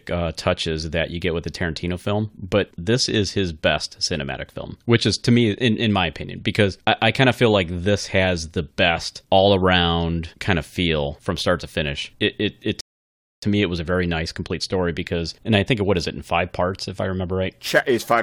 uh, touches that you get with the Tarantino film. But this is his best cinematic film, which is to me, in in my opinion, because I, I kind of feel like this has the best all around kind of feel from start to finish. It, it, it to me, it was a very nice complete story because, and I think of what is it in five parts, if I remember right? it's five